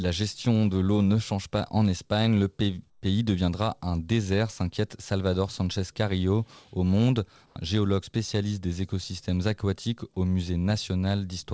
la gestion de l'eau ne change pas en Espagne, le, pays deviendra un désert, s'inquiète Salvador Sanchez Carrillo au Monde, géologue spécialiste des écosystèmes aquatiques au Musée national d'histoire